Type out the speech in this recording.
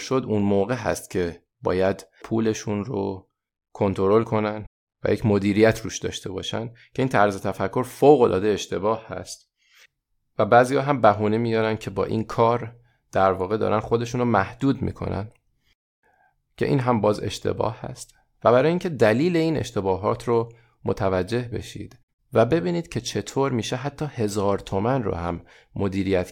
شد اون موقع هست که باید پولشون رو کنترل کنن و یک مدیریت روش داشته باشن که این طرز تفکر فوق العاده اشتباه هست و بعضی ها هم بهونه میارن که با این کار در واقع دارن خودشون رو محدود میکنن که این هم باز اشتباه هست و برای اینکه دلیل این اشتباهات رو متوجه بشید و ببینید که چطور میشه حتی هزار تومن رو هم مدیریت